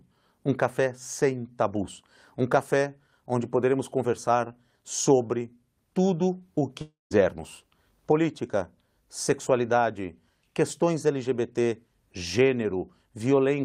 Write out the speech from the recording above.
um café sem tabus, um café onde poderemos conversar sobre tudo o que quisermos: política, sexualidade, questões LGBT, gênero, violência,